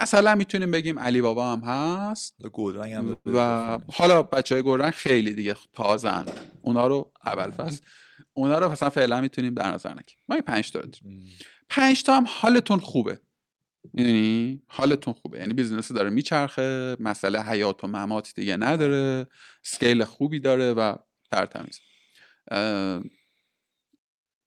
مثلا میتونیم بگیم علی بابا هم هست هم و حالا بچه های گلرنگ خیلی دیگه تازن اونا رو اول آره. فصل اونا رو مثلا فعلا میتونیم در نظر نگیریم ما پنج تا داریم پنج تا هم حالتون خوبه میدونی حالتون خوبه یعنی بیزنس داره میچرخه مسئله حیات و ممات دیگه نداره سکیل خوبی داره و ترتمیز